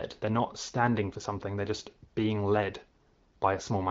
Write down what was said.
They're not standing for something, they're just being led by a small